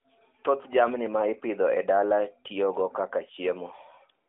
Thoth jamni ma ipidho e dala itiyogo kaka chiemo